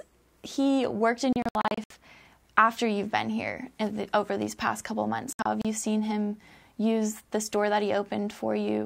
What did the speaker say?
he worked in your life after you've been here the, over these past couple months how have you seen him use this door that he opened for you